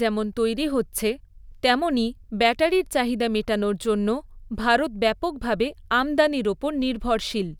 যেমন তৈরী হচ্ছে, তেমনই ব্যাটারির চাহিদা মেটানোর জন্য ভারত ব্যাপকভাবে আমদানির ওপর নির্ভরশীল।